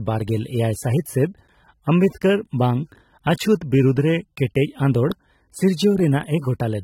ᱵᱟᱨᱜᱮᱞ ᱮᱭᱟᱭ ᱥᱟᱦᱤᱛ ᱥᱮᱫ ᱟᱢᱵᱮᱫᱠᱚᱨ ᱵᱟᱝ ᱚᱪᱷᱩᱛ ᱵᱤᱨᱩᱫᱽ ᱨᱮ ᱠᱮᱴᱮᱡ ᱟᱸᱫᱳᱲ ᱥᱤᱨᱡᱟᱹᱣ ᱨᱮᱱᱟᱜ ᱮ ᱜᱚᱴᱟ